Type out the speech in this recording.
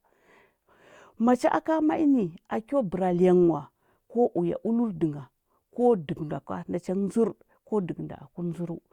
ma cha a ka mai ni akyo ɓəra iyang wa ko uya ulərdu ngha ko ɗəgənda kwa, na changə ndzur, ko ɗəgənda aku ndzuru